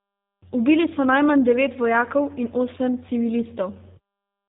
Ubili so najmanj devet vojakov in osem civilistov.